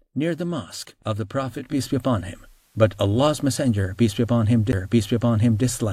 near the mosque of the Prophet, peace be upon him, but Allah's Messenger, peace be upon him, disliked